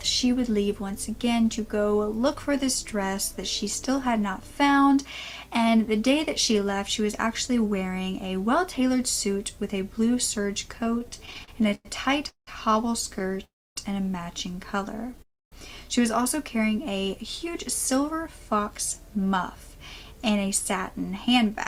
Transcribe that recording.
she would leave once again to go look for this dress that she still had not found. And the day that she left, she was actually wearing a well tailored suit with a blue serge coat and a tight hobble skirt in a matching color. She was also carrying a huge silver fox muff and a satin handbag.